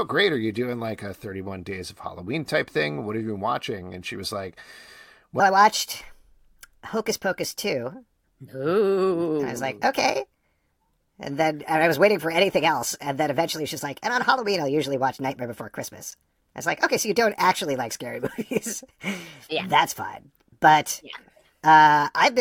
great! Are you doing like a 31 Days of Halloween type thing? What have you been watching?" And she was like, "Well, I watched Hocus Pocus 2." Ooh. And I was like, "Okay." And then and I was waiting for anything else, and then eventually she's like, "And on Halloween, I'll usually watch Nightmare Before Christmas." I was like, "Okay, so you don't actually like scary movies." yeah, that's fine. But yeah. uh, I've